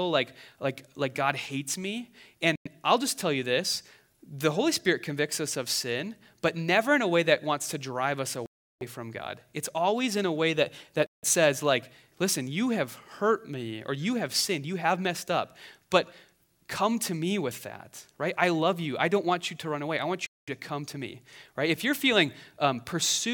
like, like, like God hates me? And I'll just tell you this the Holy Spirit convicts us of sin, but never in a way that wants to drive us away from God. It's always in a way that, that says, like, Listen, you have hurt me or you have sinned, you have messed up, but come to me with that, right? I love you. I don't want you to run away. I want you to come to me, right? If you're feeling um, pursued